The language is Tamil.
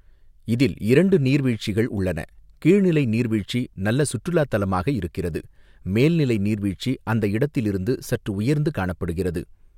இதில் இரண்டு நீர்வீழ்ச்சிகள் உள்ளன, கீழ் நிலை நீர்வீழ்ச்சி நல்ல சுற்றுலாத் தலமாக இருக்கிறது, மேல் நிலை நீர்வீழ்ச்சிஅந்த இடத்தில் இருந்து சற்று உயர்ந்து காணப்படுகிறது.